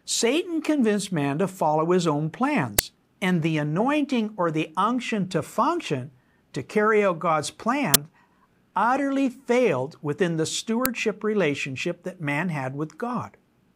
Satan convinced man to follow his own plans, and the anointing or the unction to function, to carry out God's plan, utterly failed within the stewardship relationship that man had with God.